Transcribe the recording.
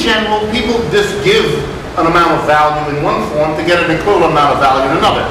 general, people just give an amount of value in one form to get an equivalent amount of value in another.